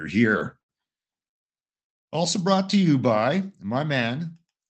here. Also brought to you by my man